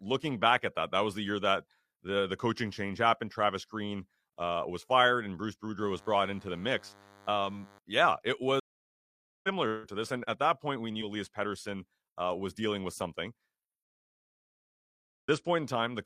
looking back at that, that was the year that the the coaching change happened. Travis Green uh, was fired, and Bruce Boudreau was brought into the mix um, yeah, it was similar to this. And at that point, we knew Elias Pettersson uh, was dealing with something. this point in time, the